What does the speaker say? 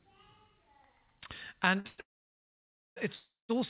And it's also